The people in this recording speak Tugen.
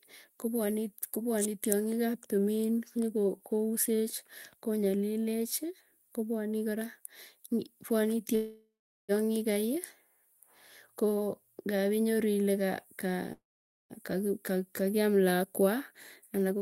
kopuanii ti kopuanii tiang'iik ap timin nyoko, kousech konyalilechi. Kopwani kora pwanii tiong'ik kai koo ngapinyoru ile kaikiam lakwa ana